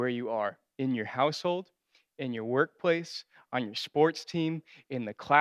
you are in your household, in your workplace, on your sports team, in the